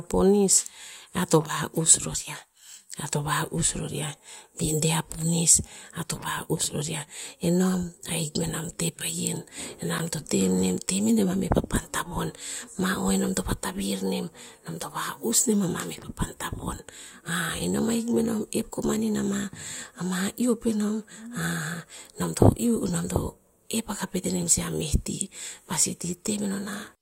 ponis, ear to va'us ror yia, ear to va'us ror yia, bi deh a ponis ear to va'us ror yia. Enom ahik benom teh pahien, enom to teh nem- teh nem me na meh papan tavon. Mah o enom to vatavir nem, nem to va'us nen ama meh papan tavon. enom ahik ep koman i ama- ama iuh penom. nom to iuh, nom to oep akah pet anem sih a meh ti. Ba sih ti temenon a